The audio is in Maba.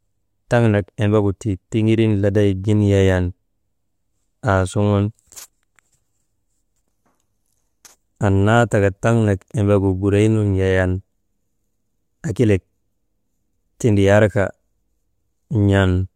taŋnak embegu tii tiŋirin laday gin yayan aasuŋun annaa taka taŋnak embegu gureynun yayan akilak tindriyarka n̰an